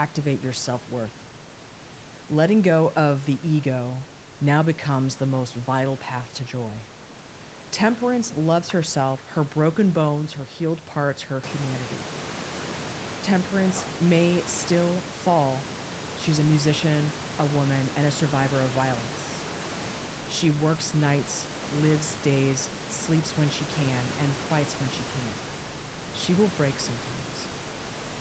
activate your self worth. Letting go of the ego now becomes the most vital path to joy. Temperance loves herself, her broken bones, her healed parts, her humanity. Temperance may still fall. She's a musician, a woman, and a survivor of violence. She works nights, lives days, sleeps when she can, and fights when she can't. She will break sometimes.